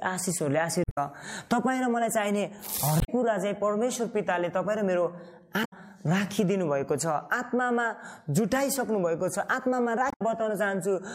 आशिषहरूले आशीर्वाद तपाईँ र मलाई चाहिने हरेक कुरा चाहिँ परमेश्वर पिताले तपाईँ र मेरो राखिदिनु भएको छ आत्मामा जुटाइसक्नु भएको छ आत्मामा बताउन चाहन्छु